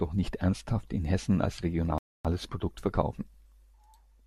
doch nicht ernsthaft in Hessen als regionales Produkt verkaufen!